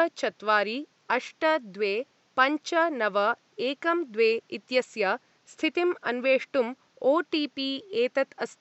चत्वारि अष्ट द्वे पञ्च नव एकं द्वे इत्यस्य स्थितिम् अन्वेष्टुम् ओटिपि एतत् अस्ति।